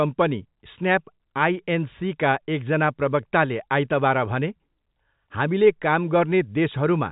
company Snap आइएनसीका एकजना प्रवक्ताले आइतबार भने, 'हामीले काम गर्ने देशहरूमा